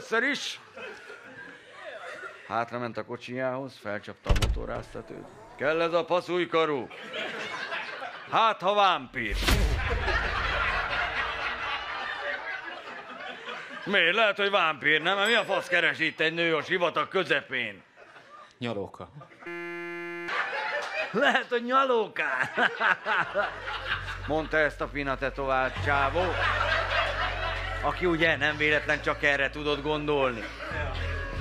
is hátra ment a kocsijához, felcsapta a motoráztatőt. Kell ez a passzúj karó? Hát, ha vámpír. Miért? Lehet, hogy vámpír, nem? Mi a fasz keres itt egy nő a sivatag közepén? Nyalóka. Lehet, hogy nyalókán mondta ezt a fina tetovált csávó, aki ugye nem véletlen csak erre tudott gondolni.